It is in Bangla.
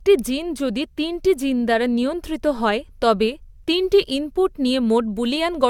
একটি জিন যদি তিনটি জিন দ্বারা নিয়ন্ত্রিত হয় তবে, তিনটি ইনপুট নিয়ে মোট বুলিয়ান